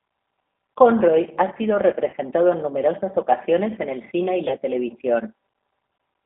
Conroy ha sido representado en numerosas ocasiones en el cine y la televisión.